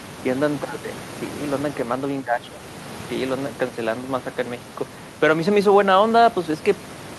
sí andan tras de, sí, lo andan quemando bien gacho, ¿no? sí, lo andan cancelando más acá en México, pero a mí se me hizo buena onda, pues es que